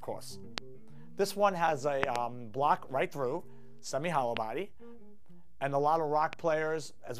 course. This one has a um, block right through, semi-hollow body, and a lot of rock players, as